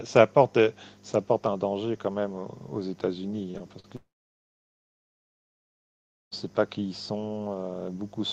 ça apporte, euh, ça apporte un danger quand même aux aux États-Unis, hein, parce qu'il sait pas qui ils sont, euh, beaucoup